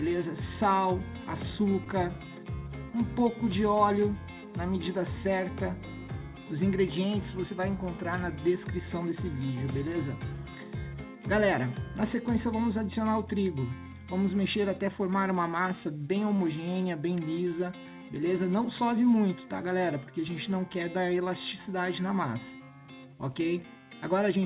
beleza? Sal, açúcar, um pouco de óleo na medida certa. Os ingredientes você vai encontrar na descrição desse vídeo, beleza? Galera, na sequência vamos adicionar o trigo. Vamos mexer até formar uma massa bem homogênea, bem lisa, beleza? Não sove muito, tá, galera? Porque a gente não quer dar elasticidade na massa ok? Agora a gente